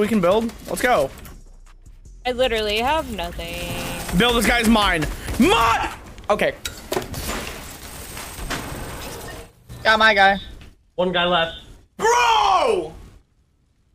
We can build. Let's go. I literally have nothing. Bill, this guy's mine. My. Okay. Got my guy. One guy left. Bro!